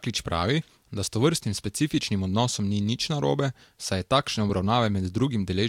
Jaklič pravi, da s tovrstnim specifičnim odnosom ni nič narobe, saj je takšne obravnave med drugim deležen